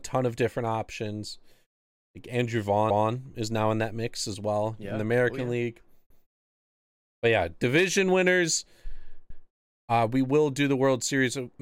ton of different options. Like Andrew Vaughn is now in that mix as well yeah. in the oh, American oh, yeah. League. But yeah, division winners. Uh, we will do the World Series